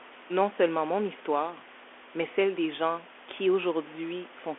non seulement mon histoire, mais celle des gens qui aujourd'hui font